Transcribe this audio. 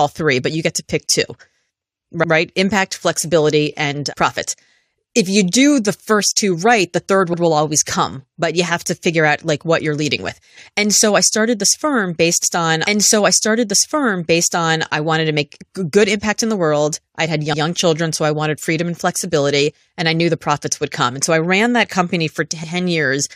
all three, but you get to pick two, right? Impact, flexibility, and profit. If you do the first two right, the third will always come, but you have to figure out like what you're leading with. And so I started this firm based on I wanted to make good impact in the world. I'd had young children, so I wanted freedom and flexibility, and I knew the profits would come. And so I ran that company for 10 years,